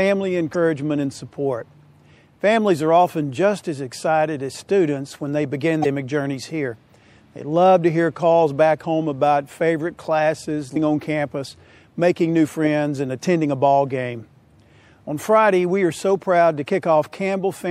family encouragement and support. Families are often just as excited as students when they begin academic journeys here. They love to hear calls back home about favorite classes, living on campus, making new friends, and attending a ball game. On Friday, we are so proud to kick off Campbell